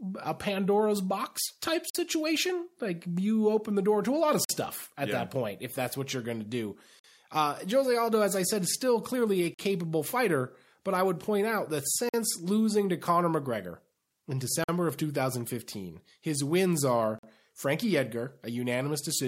a Pandora's box type situation. Like you open the door to a lot of stuff at yeah. that point, if that's what you're going to do. Uh, Jose Aldo, as I said, is still clearly a capable fighter, but I would point out that since losing to Conor McGregor in December of 2015, his wins are Frankie Edgar, a unanimous decision